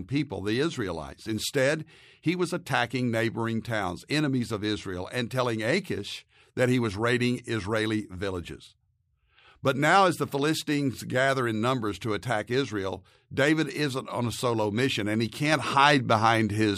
people, the Israelites. Instead, he was attacking neighboring towns, enemies of Israel, and telling Achish that he was raiding Israeli villages. But now, as the Philistines gather in numbers to attack Israel, David isn't on a solo mission and he can't hide behind his